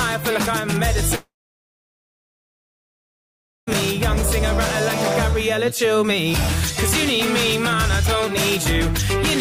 life. feel like I'm meditating. me. Young singer, rattle like a Gabriella, chill me. Cause you need me, man, I don't need you. You